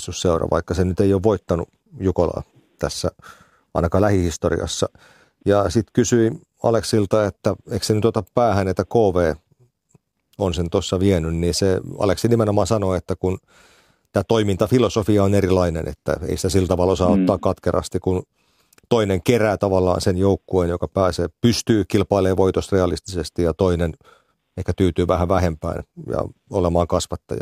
suunnistusseura, vaikka se nyt ei ole voittanut Jukolaa tässä ainakaan lähihistoriassa. Ja sitten kysyin Aleksilta, että eikö se nyt ota päähän, että KV on sen tuossa vienyt, niin se Aleksi nimenomaan sanoi, että kun tämä toimintafilosofia on erilainen, että ei sitä sillä tavalla osaa mm. ottaa katkerasti, kun toinen kerää tavallaan sen joukkueen, joka pääsee, pystyy kilpailemaan voitosta realistisesti ja toinen – ehkä tyytyy vähän vähempään ja olemaan kasvattaja.